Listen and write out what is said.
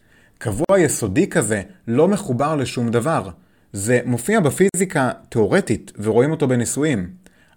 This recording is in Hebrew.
קבוע יסודי כזה לא מחובר לשום דבר. זה מופיע בפיזיקה תאורטית ורואים אותו בניסויים.